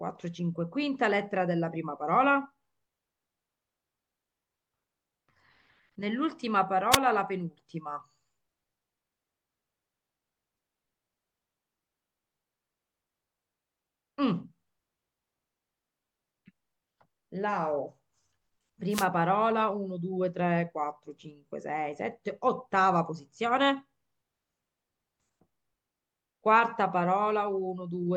4, 5. Quinta lettera della prima parola. Nell'ultima parola, la penultima. Mm. Lao. Prima parola, 1, 2, 3, 4, 5, 6, 7, ottava posizione. Quarta parola, 1, 2,